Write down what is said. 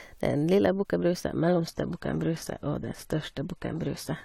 Den lille bukken Bruse, mellomste bukken Bruse og den største bukken Bruse.